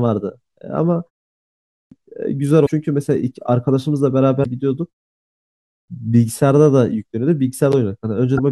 vardı. E, ama sonuç e, güzel Çünkü mesela iki, arkadaşımızla beraber gidiyorduk bilgisayarda da yükleniyordu. Bilgisayarda oynuyorduk. Hani önceden normal